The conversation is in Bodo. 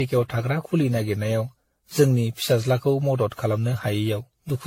आमेरिकायाव थाग्रा खुलि नागिरनायाव जोंनि फिसाज्लाखौ मदद खालामनो हायैआव दुखु